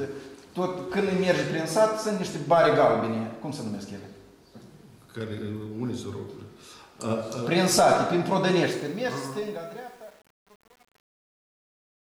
tot, când îi mergi prin sat, sunt niște bare galbene. Cum se numesc ele? Care, unii Soroca. Prin sate, prin prodănești, când mergi stânga-dreapta, trotuarul din carosabil